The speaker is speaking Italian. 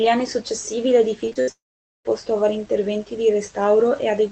anni successivi l'edificio è stato sottoposto a vari interventi di restauro e